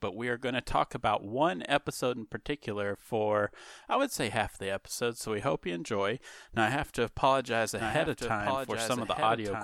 but we are going to talk about one episode in particular for, I would say, half the episode. So, we hope you enjoy. Now, I have to apologize ahead of time for some of the audio